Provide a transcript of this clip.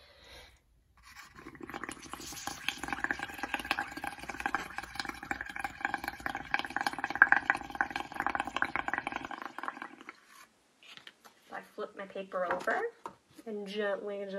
flip my paper over and gently